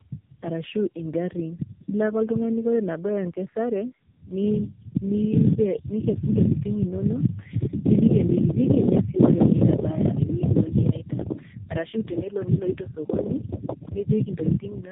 arashu ing'arin. Ilo ake oltung'ani ore enabau enkesare nii ni nikesu ntokitin ino nok nipik empikipiki nesioyo neitabaya ewoi duo niyaita arashu tenelo niloito sokoni, nipik ntokitin inonok